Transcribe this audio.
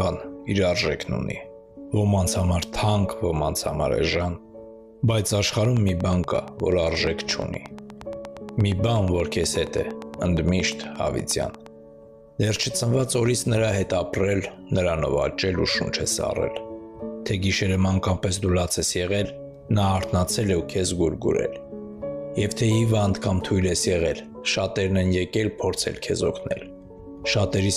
բան իր արժեքն ունի։ Ոմանց համար թանկ, ոմանց համար էժան, բայց աշխարհում մի բան կա, որ արժեք չունի։ Մի բան, որ քեզ հետ է, ընդմիշտ հավիտյան։ Դեռ չծնված օրից նրա հետ ապրել, նրանով աճել ու շունչ ես առել։ Թե գիշերը մանկապես դու լաց ես եղել, նա արթնացել է ու քեզ գուրգուրել։ Եվ թե հիվանդ կամ թույլ ես եղել, շատերն են եկել փորձել քեզ օգնել Շատերի